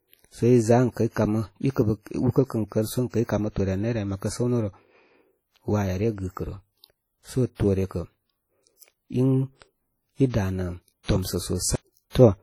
sə í ʒa ən kəy kamə ɨkəl kən kər sə ən key kamə toore ani nayrə aui mə kə səw ni rə, waa áy aa re gɨ́kərə. Sə toore kə í, í damə tom sə sosai. To,